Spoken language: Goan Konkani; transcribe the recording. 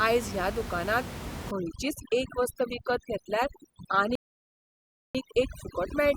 आयज ह्या दुकानांत खंचीच एक वस्त विकत घेतल्यार आनीक एक फुकट मेळटा.